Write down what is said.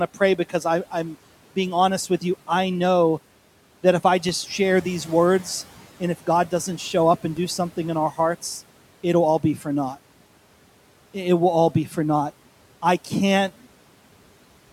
to pray because I, am being honest with you. I know that if I just share these words and if God doesn't show up and do something in our hearts, it'll all be for naught. It will all be for naught. I can't